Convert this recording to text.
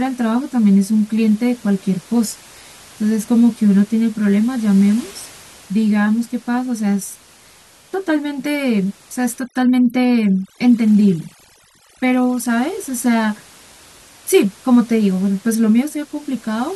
al trabajo también es un cliente de cualquier cosa. Entonces, como que uno tiene el problema, llamemos, digamos qué pasa, o sea, es totalmente, o sea, es totalmente entendible. Pero, ¿sabes? O sea, sí, como te digo, bueno, pues lo mío está complicado,